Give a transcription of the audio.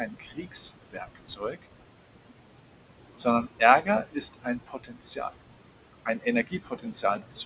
kein Kriegswerkzeug, sondern Ärger ist ein Potenzial, ein Energiepotenzial, das frei